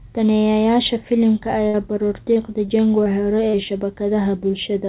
Daneeyayaasha filimka ayaa baroordiiqda Jengua hore ee shabakadaha bulshada.